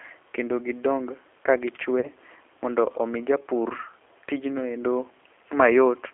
kendo gidong ka gichwe. Mondo omi japur tijnoendo mayot